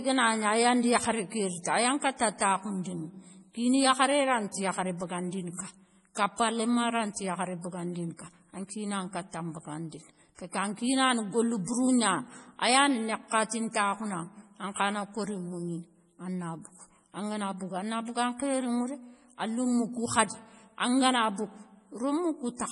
ga na nia a yan de yakharé ké rite an yan kate a takhoundine. Kine yakharé rante yakharé bagandine ka, kapaléma rante yakharé bagandine ka, an kina nkate an bagandine. Paske an kina ne golou bourou niane, a yane nékatintakhoune anŋe, an kha na kori mougnine, an na bogue. An ga na bogue, an na bogue an khéri ŋouré. An lémou kou khade an ga na bogue, rémou kou